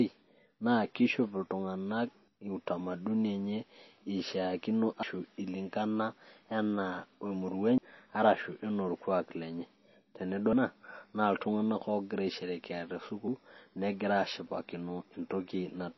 naa kishop iltunganak utamaduni enye, eishaakino arashu ilinkana we murua arashu anaa orkuaak lrnry, tenidol ena, naa iltunganak oogira aisherekea te sukukuu, negira aasipakino entoki